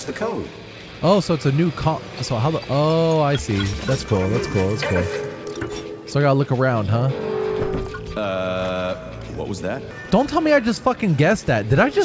the code. Oh, so it's a new comp. So how the? Oh, I see. That's cool. That's cool. That's cool. So I gotta look around, huh? Uh, what was that? Don't tell me I just fucking guessed that. Did I just